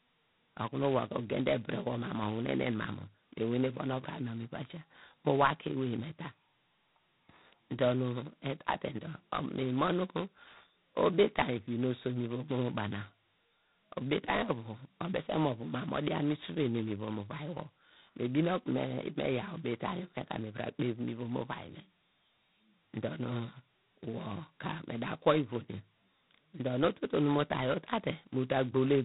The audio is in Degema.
okun wor ka ugende ebire wor ma mu owinnenen ma mu nu wane ovuram yor mi va jaa, mu wa ke ewey me ta dor nu eta dor mi mor nu ubi utein vi nu osom nu odiomosumen mu biana, ubitainy ovu obese mo vum ma mo dian mu isiveiny me mu ivom uvai wor, mi bine okunu me yaw ubitainy na me dor nu wa ka da kwo ivonem dor onu tutu nu mu ta yor, utate mu ta gbolo